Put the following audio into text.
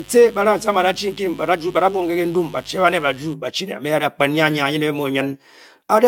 ba'fu baa'by dim che' banet byiju dikpen ndy anyi de nyn me.